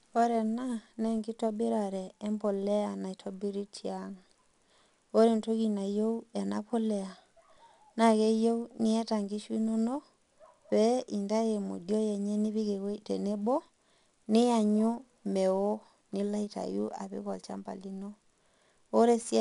Ore ena naa enkitobirare embolea naitobiri tiang'. Ore entoki nayieu ena polea naa keyieu niata inkishu inono pee intayu emodioe nipik tenebo niyanyu mewo nilo aitayu apik olchamba lino. Ore sii